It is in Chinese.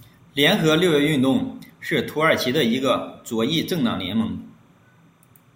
联合六月运动是土耳其的一个左翼政党联盟。